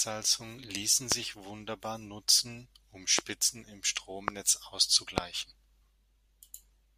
ließen sich wunderbar nutzen, um Spitzen im Stromnetz auszugleichen.